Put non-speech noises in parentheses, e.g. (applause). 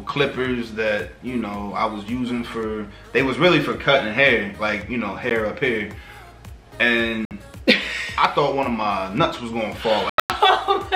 clippers that, you know, I was using for, they was really for cutting hair, like, you know, hair up here. And (laughs) I thought one of my nuts was gonna fall out. (laughs) Oh